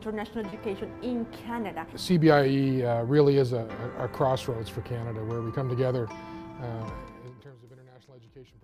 international education in Canada. CBIE uh, really is a, a, crossroads for Canada where we come together uh, in terms of international education